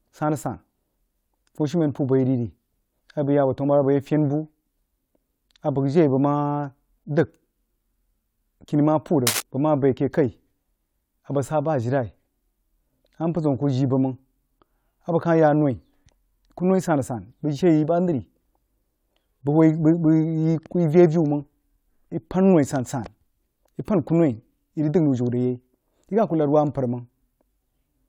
san-asan funishumen pub bai rig yi a bəg yah bo tana buhbiri a bəg fen buh jire a bəg mah dəg kini mah puh rig bəg mah bəi akeh kai a bəg sah bah ajilai mpər zəu kuh jii bəg mang a bəg kah ya anoi kəun noi sin a san bəg shee yi bah nəri bəg hoo yi yi vii aviu mang yi pan noi san-san yi pan kuh-noi yi rig dəg mrig zoah are yai yi kah kuh lahd wagh npər mang